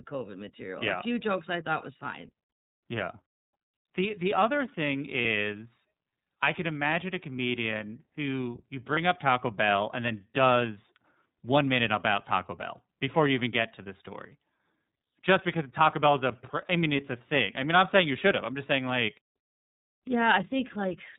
COVID material. Yeah. A few jokes I thought was fine. Yeah. The the other thing is I can imagine a comedian who you bring up Taco Bell and then does 1 minute about Taco Bell before you even get to the story just because Taco Bell is a, pr- I mean, it's a thing. I mean, I'm saying you should have. I'm just saying like. Yeah, I think like